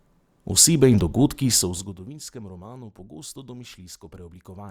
Osebe in dogodki so v zgodovinskem romanu pogosto domišljijsko preoblikovani.